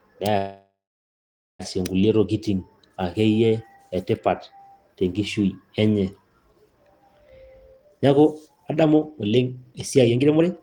nees nkulie tokiitin akeyie etipat tenkishui enye, neeku adamu oleng' esiai enkiremore